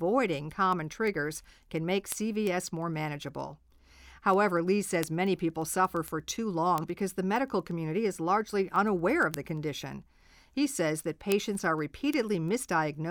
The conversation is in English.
avoiding common triggers can make CVS more manageable. However, Li says many people suffer for too long because the medical community is largely unaware of the condition. He says that patients are repeatedly misdiagnosed